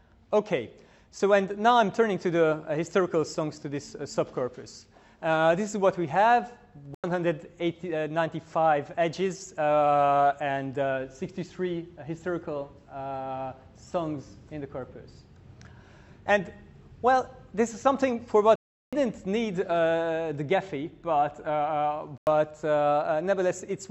Okay, so and now I'm turning to the historical songs to this subcorpus. this is what we have. 195 edges uh, and uh, 63 historical uh, songs in the corpus. And well, this is something for what didn't need uh, the Gephi, but, uh, uh but uh, uh, nevertheless, it's